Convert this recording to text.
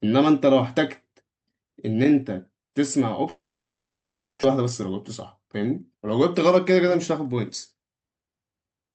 انما انت لو احتجت ان انت تسمع واحده بس لو جاوبت صح فاهمني ولو جاوبت غلط كده كده مش هتاخد بوينتس